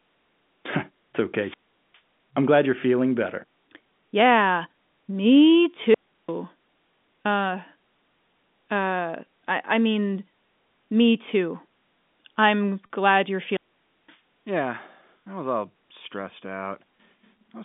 it's okay, I'm glad you're feeling better. Yeah, me Uh, uh, I, I mean, me too. I'm glad you're Yeah, I was all stressed out. I was